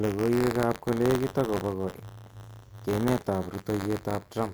logoiwekab kolekit akobo kemetab rutoyetab Trump